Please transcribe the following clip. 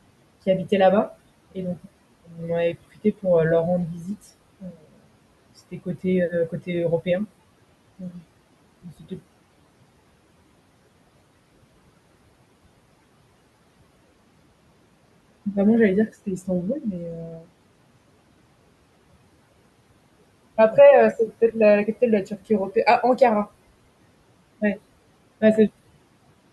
qui habitaient là-bas. Et donc, on avait profité pour euh, leur rendre visite. Euh, c'était côté, euh, côté européen. Euh, c'était- bah, moi, j'allais dire que c'était Istanbul, mais... euh, Après, euh, c'est peut-être la, la capitale de la Turquie européenne. Ah, Ankara. Ouais. Ouais, c'est